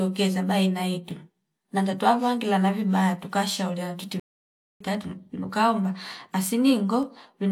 baina yetu na ndotwava ngila na vibaya tukashauria ntwitwi tatu inuka omba asiningo vwino